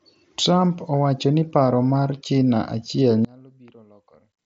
Trump owacho ni paro mar Cina achiel nyalo biro lokore.